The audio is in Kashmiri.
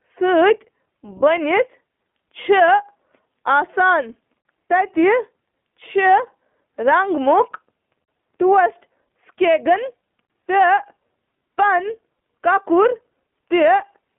پٲٹھۍ پیش یِوان کرنہٕ، یِم اکثر تُلان